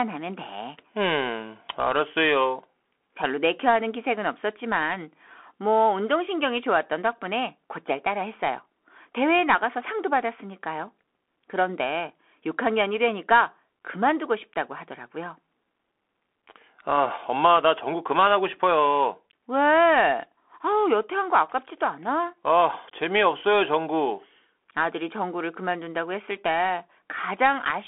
하면 돼. 음, 알았어요. 별로 내켜하는 기색은 없었지만 뭐 운동신경이 좋았던 덕분에 곧잘 따라했어요. 대회에 나가서 상도 받았으니까요. 그런데 6학년이 되니까 그만두고 싶다고 하더라고요. 아, 엄마 나 전국 그만하고 싶어요. 왜? 아우, 여태 한 거 아깝지도 않아? 아, 재미없어요, 전국. 아들이 전구를 그만둔다고 했을 때 가장